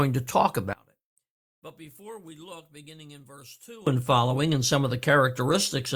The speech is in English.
to talk about it. But before we look, beginning in verse 2 and following, and some of the characteristics